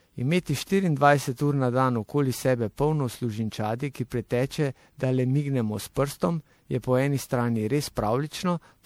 Imeti štiriindvajset ur na dan okoli sebe polno služinčadi, ki priteče, da le mignemo s prstom, je po eni strani res pravljično,